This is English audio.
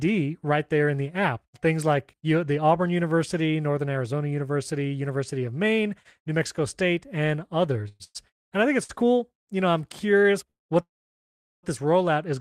ID right there in the app. Things like the Auburn University, Northern Arizona University, University of Maine, New Mexico State, and others. And I think it's cool. You know, I'm curious what this rollout is